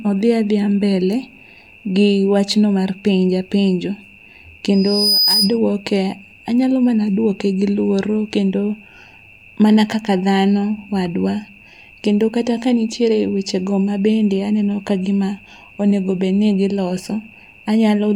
odhi adhiya mbele gi wachno mar penja penjo. Kendo adwoke anyalo mana dwoke gi luoro kendo mana kaka dhano wadwa. Kendo kata ka nitiere weche go ma bende aneno ka gima onego bedni giloso, anyalo